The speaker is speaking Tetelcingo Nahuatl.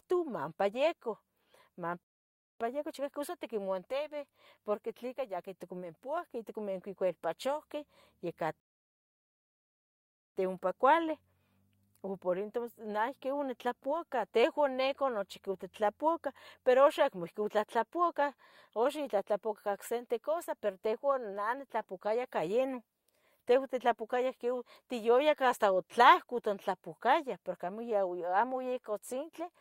manpa yiecu manpa yiecu, chiueh cosa tiquimanatibeh, tleca porque yah tiquinpouahqueh otiquincuicuilpachohqueh ya cateh ompa cuali, o por intus naihqui onitlapouacate nehco nochi nitlapouaca, pero uxa acmo ohcon tlahtlapouacah, uxa tlahtlapouaca ica ocsente cosa, pero tehua nah onitlapouacaya ica ino tehua otitlapouacayah ihquiu tiyoyah ica hasta utlahcu otontlapucaya porque amo oyaya, yeh amo yiehco utzintli,